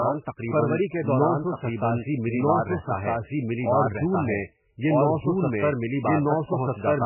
فروری کے دوران تقریباً نو سو ستاسی ملی بار رہتا ہے اور جون میں یہ نو سو ستر ملی بار تک پہنچ جاتا